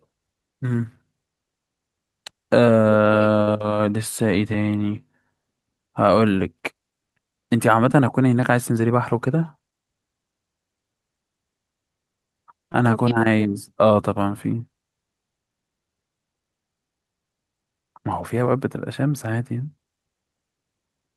مم. آه لسه ايه تاني هقولك انت عامة هتكوني هناك عايز تنزلي بحر وكده انا هكون عايز اه طبعا في ما هو في اوقات بتبقى شمس عادي يعني.